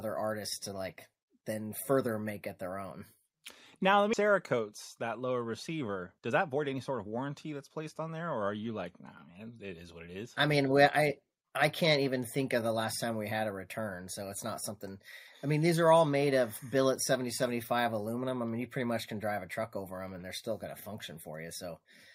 other artists to like then further make it their own. Now let me Cerakotes that lower receiver, does that void any sort of warranty that's placed on there, or are you like, nah, man, it is what it is? I mean, I I can't even think of the last time we had a return, so it's not something. I mean, these are all made of billet seventy seventy five aluminum. I mean, you pretty much can drive a truck over them, and they're still going to function for you. So,